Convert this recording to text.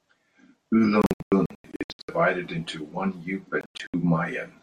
Ulleung-gun is divided into one "eup" and two "myeon".